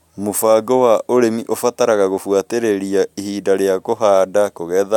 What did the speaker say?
Mũbango wa ũrimi ũbataraga gũbuatĩrĩra ihinda rĩa kũhanda, kũgetha,